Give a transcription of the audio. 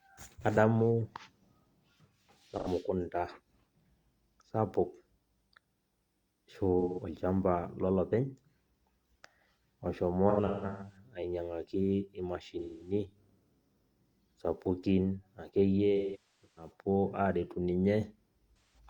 Kadamu emukunda sapuk ashu olchamba lolopeny, oshomo naa ainyang'aki imashinini sapukin akeyie naapuo aretu ninye